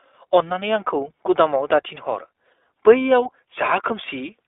अन्नानै आंखौ गुदामाव दाथिनहर। बैयाव जा खोमसि।